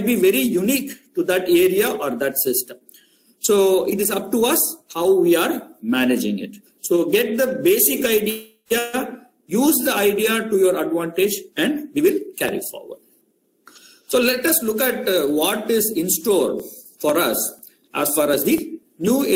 be very unique to that area or that system. So it is up to us how we are managing it. So get the basic idea, use the idea to your advantage and we will carry forward. So let us look at uh, what is in store for us as far as the new